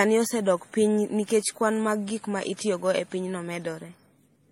sani osedok piny nikech kwan mar gik ma itiyogo e pinyno medore.